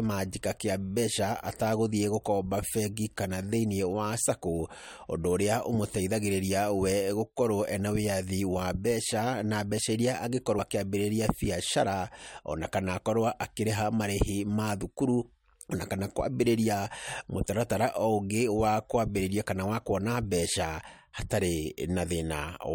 kĩmanjĩka kĩa mbeca atagũthiĩ gũkomba bengi kana thĩiniĩ wa Sacco, ũndũ ũrĩa ũmũteithagĩrĩria we gũkorwo ena wĩyathi wa mbeca, na mbeca iria angĩkorwo akĩambĩrĩria biashara, ona kana akorwo akĩrĩha marĩhi ma thukuru, ona kana kwambĩrĩria mũtaratara o ũngĩ wa kwambĩrĩria kana wa kuona mbeca, hatarĩ na thĩna